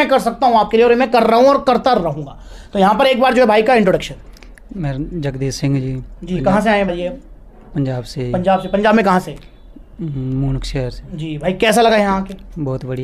मैं कर सकता हूँ आपके लिए और मैं कर रहा हूँ और करता रहूँगा तो यहाँ पर एक बार जो है भाई का इंट्रोडक्शन मैं जगदीश सिंह जी जी कहाँ से आए भाई ये पंजाब से पंजाब से पंजाब में कहाँ से मूनक हम्म, शहर से जी भाई कैसा लगा यहाँ के बहुत बढ़िया